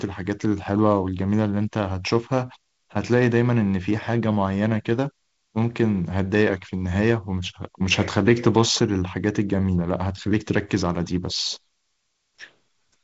الحاجات الحلوة والجميلة اللي انت هتشوفها هتلاقي دايما ان في حاجة معينة كده ممكن هتضايقك في النهاية ومش مش هتخليك تبص للحاجات الجميلة لا هتخليك تركز على دي بس